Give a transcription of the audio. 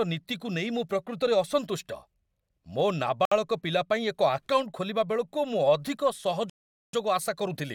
ନୀତିକୁ ନେଇ ମୁଁ ପ୍ରକୃତରେ ଅସନ୍ତୁଷ୍ଟ। ମୋ ନାବାଳକ ପିଲା ପାଇଁ ଏକ ଆକାଉଣ୍ଟ ଖୋଲିବା ବେଳକୁ ମୁଁ ଅଧିକ ସହଯୋଗ ଆଶା କରୁଥିଲି।